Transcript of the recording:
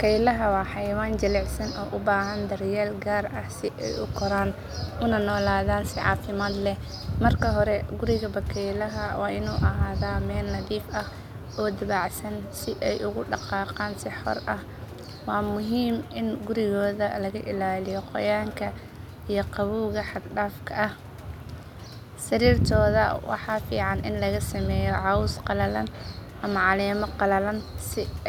Bakaylaha waa xayawaan jilicsan oo u baahan daryeel gaar ah si ay u koraan una noolaadaan si caafimaad leh. Marka hore, guriga bakaylaha waa inuu ahaadaa meel nadiif ah oo dabacsan si ay ugu dhaqaaqaan si xor ah. Waa muhiim in gurigooda laga ilaaliyo qoyaanka iyo qabowga xad dhaafka ah. Sariirtooda waxaa fiican in laga sameeyo caws qalalan ama caleemo qalalan si